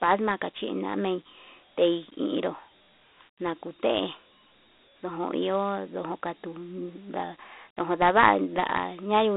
paxma kachina mei, ehi hinro lakute ndo iho ndo katuu nda'a ndo'o nava'a ya'a nanuu